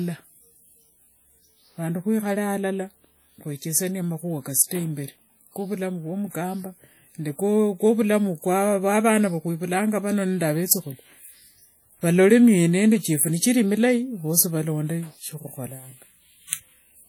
Vandu khwikhale alala, khwechesanie makhua kasuta imberi, kovulavu vwa mukamba nde ko kovulavu vwa vana va khwivulanga vano nde vethukhulu. Valole mienendo chiefu nichili milai, vosi valonde shiakhukholanga.